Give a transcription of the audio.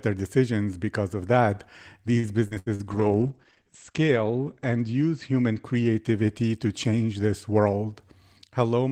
better decisions. Because of that, these businesses grow scale and use human creativity to change this world. Hello,